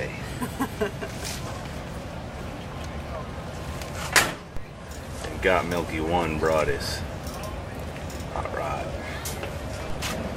and got Milky One brought us hot rod.